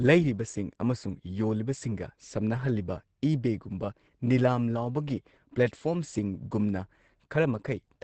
ꯂꯩꯔꯤꯕꯁꯤꯡ ꯑꯃꯁꯨꯡ ꯌꯣꯜꯂꯤꯕꯁꯤꯡꯒ ꯁꯝꯅꯍꯜꯂꯤꯕ ꯏꯕꯦꯒꯨꯝꯕ ꯅꯤꯂꯥꯝ ꯂꯥꯎꯕꯒꯤ ꯄ꯭ꯂꯦꯠꯐꯣꯔꯝꯁꯤꯡꯒꯨꯝꯅ ꯈꯔꯃꯈꯩ